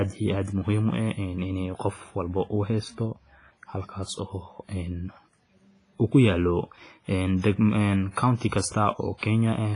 aad io aad muhiim u ah in u qof walbo u hesto halkas o kuyalo county kasto o Kenya aah